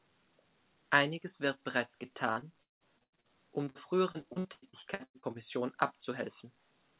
Einiges wird bereits getan, um der früheren Untätigkeit der Kommission abzuhelfen.